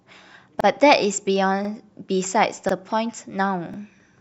but that is beyond besides the point now